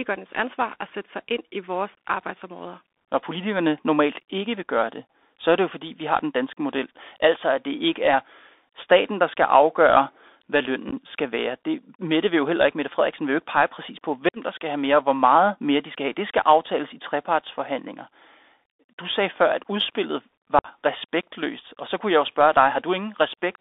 politikernes ansvar at sætte sig ind i vores arbejdsområder. Når politikerne normalt ikke vil gøre det, så er det jo fordi, vi har den danske model. Altså at det ikke er staten, der skal afgøre, hvad lønnen skal være. Det Mette vil jo heller ikke, Mette Frederiksen vil jo ikke pege præcis på, hvem der skal have mere, og hvor meget mere de skal have. Det skal aftales i trepartsforhandlinger. Du sagde før, at udspillet var respektløst, og så kunne jeg jo spørge dig, har du ingen respekt